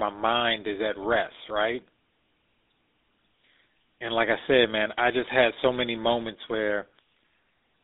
my mind is at rest, right? And like I said, man, I just had so many moments where